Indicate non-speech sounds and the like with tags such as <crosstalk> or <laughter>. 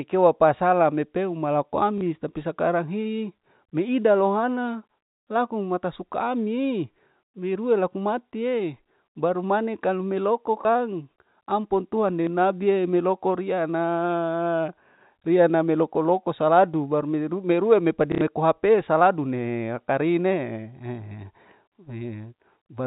mikeu apa sala me peu malaku ami tapi sakarang hii mehida louhana laku matasuka ami, mirue laku matie, baru mane kalu meloko kang ampong tuhan deng nabie, meloko riyanaa, riyana meloko loko saladu, baru medu merue mepade meko hp saladu nehe kari nehe, <unintelligible> baru